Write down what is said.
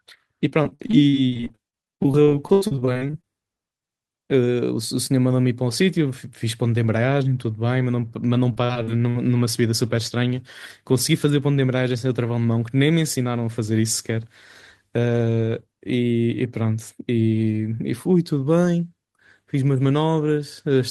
E pronto, e correu, correu tudo bem. Eh, o, s- o senhor mandou-me ir para um sítio, f- fiz ponto de embreagem, tudo bem, mandou-me mandou parar numa, numa subida super estranha. Consegui fazer ponto de embreagem sem o travão de mão, que nem me ensinaram a fazer isso sequer. Ah, e, e pronto. E, e fui, tudo bem. Fiz umas manobras, ah,